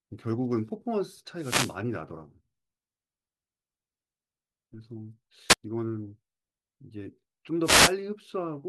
결국은 퍼포먼스 차이가 좀 많이 나더라고요. 그래서 이거는 이제 좀 더 빨리 흡수하고